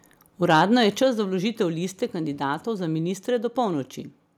Uradno je čas za vložitev liste kandidatov za ministre do polnoči.